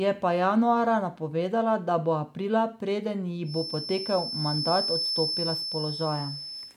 Je pa januarja napovedala, da bo aprila, preden ji bo potekel mandat, odstopila s položaja.